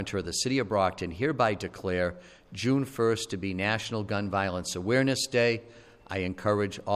of the City of Brockton, hereby declare June 1st to be National Gun Violence Awareness Day. I encourage